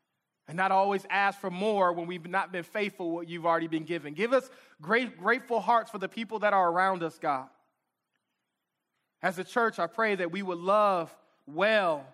and not always ask for more when we've not been faithful what you've already been given. Give us great, grateful hearts for the people that are around us, God. As a church, I pray that we would love well